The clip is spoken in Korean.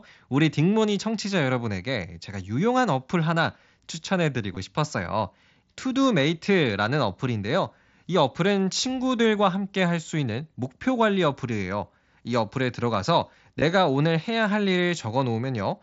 우리 딩모니 청취자 여러분에게 제가 유용한 어플 하나 추천해 드리고 싶었어요. 투두메이트라는 어플인데요. 이 어플은 친구들과 함께 할 수 있는 목표 관리 어플이에요. 이 어플에 들어가서 내가 오늘 해야 할 일을 적어 놓으면요.